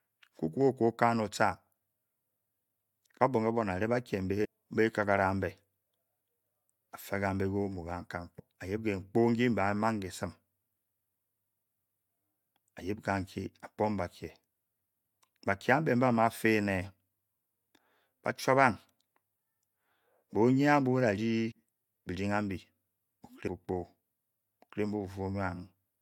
kang